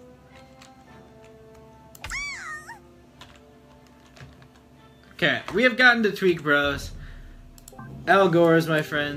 Okay, we have gotten to Tweek Bros. Al Gore is my friend.